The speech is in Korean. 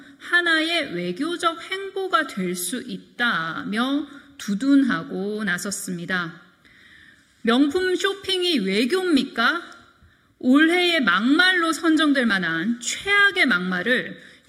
하나의 외교적 행보가 될 수 있다며 두둔하고 나섰습니다. 명품 쇼핑이 외교입니까? 올해의 막말로 선정될 만한 최악의 막말을